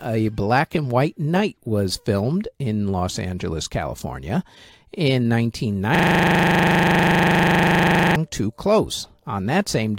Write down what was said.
A Black and White Night was filmed in Los Angeles, California. In 1997, Too Close. On that same